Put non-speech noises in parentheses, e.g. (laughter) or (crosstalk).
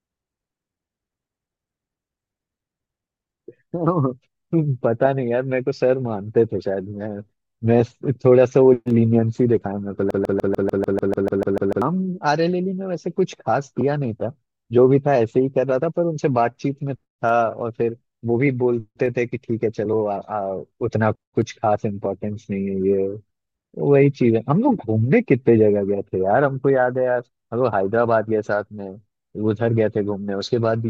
(laughs) पता नहीं यार मेरे को सर मानते थे शायद मैं मैं थोड़ा सा वो लीनियंसी दिखाया मेरे को लगता काम आरएलएलई में वैसे कुछ खास किया नहीं था जो भी था ऐसे ही कर रहा था पर उनसे बातचीत में था और फिर वो भी बोलते थे कि ठीक है चलो आ, आ, उतना कुछ खास इम्पोर्टेंस नहीं है ये वही चीज है हम लोग घूमने कितने जगह गए थे यार हमको याद है यार हम लोग हैदराबाद गए साथ में उधर गए थे घूमने उसके बाद भी